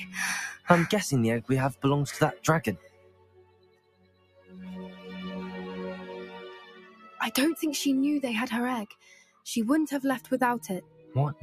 I'm guessing the egg we have belongs to that dragon. I don't think she knew they had her egg. She wouldn't have left without it. What